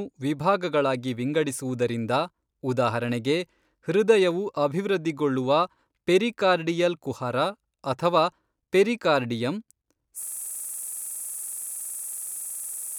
ವಿಭಾಗಗಳಾಗಿ ವಿಂಗಡಿಸುವುದರಿಂದ, ಉದಾಹರಣೆಗೆ, ಹೃದಯವು ಅಭಿವೃದ್ಧಿಗೊಳ್ಳುವ ಪೆರಿಕಾರ್ಡಿಯಲ್ ಕುಹರ ಅಥವಾ ಪೆರಿಕಾರ್ಡಿಯಮ್,